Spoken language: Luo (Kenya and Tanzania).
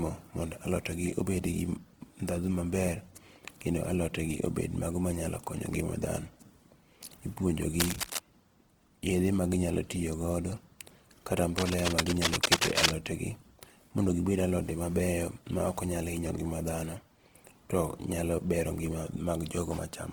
mondo alotegi obed gi thatho maber kendo alotegi obed mago manyalo konyo ngi'ma thano, ipuonjogi yethe maginyalo tiyogodo kata mbolea ma ginyalo keto e alotegi mondo gibed alode mabeyo ma ok nyal hinyo ngi'ma thano, to nyalo bero ngi'ma mag jogo machamogi.